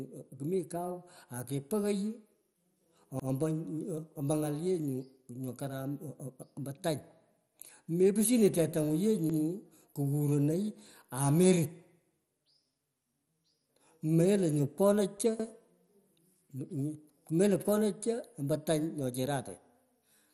ngu nyo nyo karam. Pagha, ombe yv. ombo ngol yee comb embo mepushini tetangis yer nyo. Melo nyu phan tany κowuronoi amenst cho melo mela pho cho embe tony nyo chirate